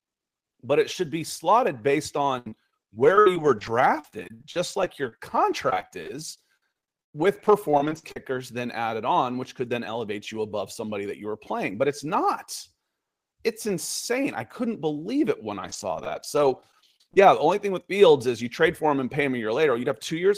but it should be slotted based on where you were drafted, just like your contract is. With performance kickers then added on, which could then elevate you above somebody that you were playing, but it's not. It's insane. I couldn't believe it when I saw that. So, yeah, the only thing with Fields is you trade for him and pay him a year later. You'd have two years